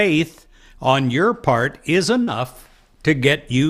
faith on your part is enough to get you